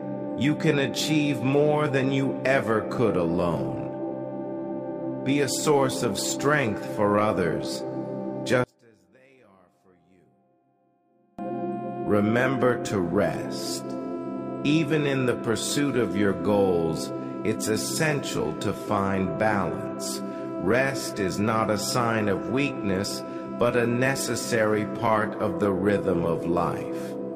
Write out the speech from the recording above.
you can achieve more than you ever could alone. Be a source of strength for others, just as they are for you. Remember to rest. Even in the pursuit of your goals, it's essential to find balance. Rest is not a sign of weakness, but a necessary part of the rhythm of life.